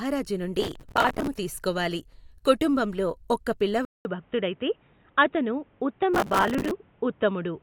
మహారాజు నుండి పాఠము తీసుకోవాలి. కుటుంబములో ఒక్క పిల్లవాడు భక్తుడైతే అతను ఉత్తమ బాలుడు ఉత్తముడు.